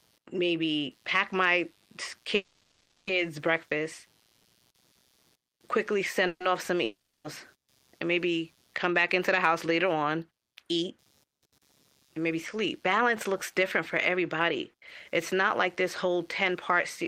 maybe pack my kids' breakfast, quickly send off some emails, and maybe come back into the house later on, eat, and maybe sleep. Balance looks different for everybody. It's not like this whole 10 parts,